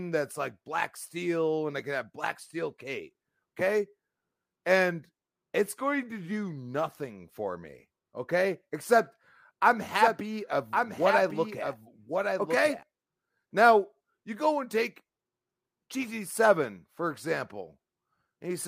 that's like Black Steel, and I can have Black Steel Kate. Okay, and it's going to do nothing for me. Okay, except I'm happy of what I look at. Okay, now you go and take GT7 for example and you